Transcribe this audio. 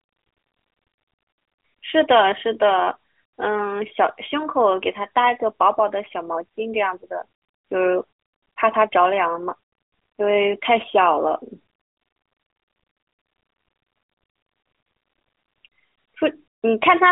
是的，是的，嗯，小胸口给它搭一个薄薄的小毛巾这样子的，就是怕它着凉嘛，因为太小了。说你看他